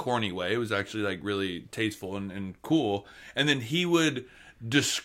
corny way. It was actually like really tasteful and, and cool. And then he would